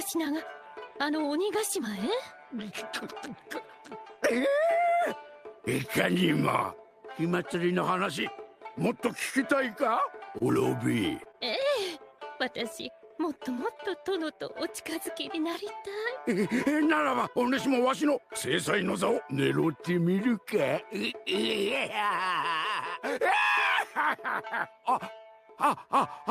品があの鬼ヶ島へえわいかにも火祭りの話もっと聞きたいかおろびええ私もっともっと殿とお近づきになりたいええならばお主もわしの制裁の座を狙ってみるかあああ